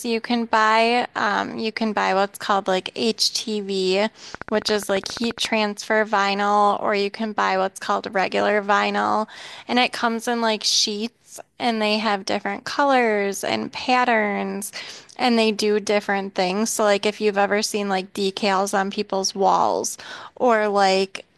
you can buy. Um, you can buy what's called like HTV, which is like heat transfer vinyl, or you can buy what's called regular vinyl. And it comes in like sheets and they have different colors and patterns and they do different things. So like if you've ever seen like decals on people's walls or like